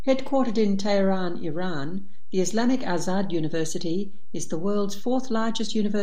Headquartered in Tehran, Iran, the Islamic Azad University is the world's fourth-largest